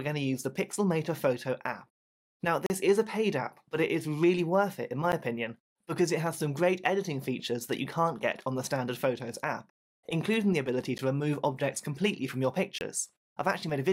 going to use the Pixelmator Photo app. Now, this is a paid app, but it is really worth it, in my opinion, because it has some great editing features that you can't get on the standard Photos app, including the ability to remove objects completely from your pictures. I've actually made a